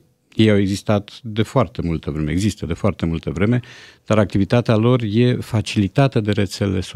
Ei au existat de foarte multă vreme, există de foarte multă vreme, dar activitatea lor e facilitată de rețelele